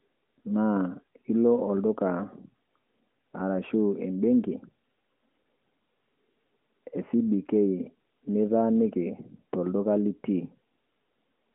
naa ilo olduka arashu ebenki e CBK nitaaniki tolduka litii.